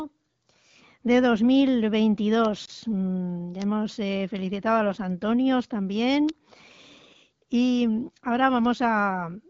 de 2022. Mm, ya hemos eh, felicitado a los Antonios también. Y mm, ahora vamos a,